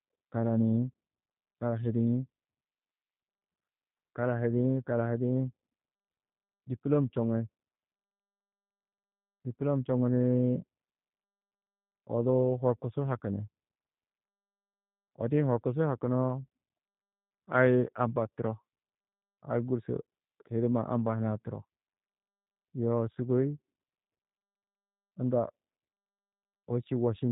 Karaniĩ, karahidiĩ, karahidiĩ, karahidiĩ, dîpulom čoŋi, dîpulom čoŋu ni odu horkusu hakini, odi-ĩ horkusu hakunoo, ai amba turo, ai gûrso hiduma amba hunã turo. Yo sûgoi unda hôsči wošinji,